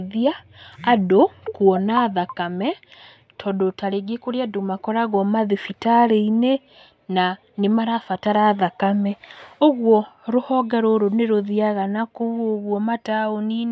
andũ kuona thakame, tondũ ta rĩngĩ kũrĩ andũ makoragwo mathibitarĩ-inĩ, na nĩmarabatara thakame, ũguo rũhonge rũrũ nĩrũthiaga nakũu ũguo mataũni-inĩ